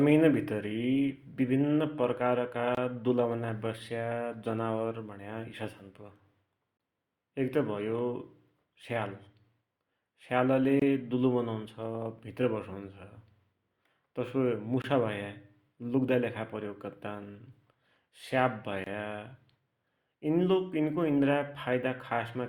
जमिन भितरि विभिन्न प्रकारका दुला बनाइबटे बस्या जनावर भुण्या इसा छन् पुइ, एकत भयो स्याल, स्यालले दुलो बनुन्छ, भित्र बसुन्छ, तसोई मुसा भया लुक्दाको लेखा प्रयोग गद्दान, स्याप भया इनको इनलाई फाइदा खासमाइ